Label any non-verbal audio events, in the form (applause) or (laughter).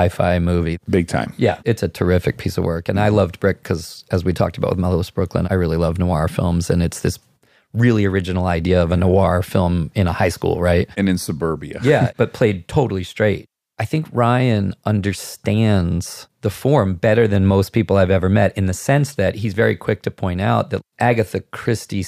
sci-fi movie. Big time. Yeah, it's a terrific piece of work. And I loved Brick because, as we talked about with Motherless Brooklyn, I really love noir films, and it's this really original idea of a noir film in a high school, right? And in suburbia. yeah, (laughs) but played totally straight. I think Rian understands the form better than most people I've ever met in the sense that he's very quick to point out that Agatha Christie